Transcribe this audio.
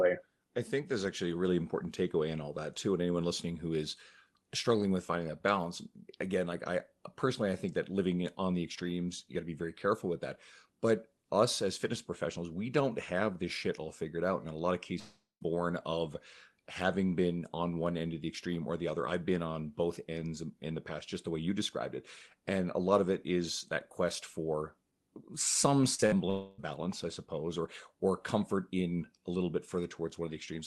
way. I think there's actually a really important takeaway in all that too. And anyone listening who is struggling with finding that balance, again, like I personally, I think that living on the extremes, you got to be very careful with that. But us as fitness professionals, we don't have this shit all figured out. And in a lot of cases, born of having been on one end of the extreme or the other. I've been on both ends in the past, just the way you described it. And a lot of it is that quest for some semblance balance, I suppose, or or comfort in a little bit further towards one of the extremes.